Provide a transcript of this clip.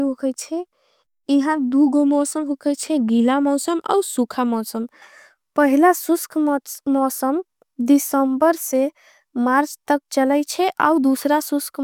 होगाईच्छे। इहां धूगो मौसम होगाईच्छे गीला मौ और सुखा। मौसम पहला सुस्ख मौसम दिसंबर से मार्च तक। चलाईच्छे और दूसरा सुस्ख